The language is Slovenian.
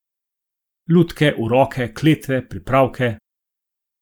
Lutke, uroke, kletve, pripravke.